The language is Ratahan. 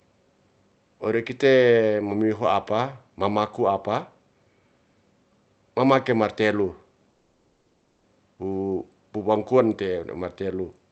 Ore kite mamiho apa, mamaku apa, mamake martelu wu puwangkuan te martelu.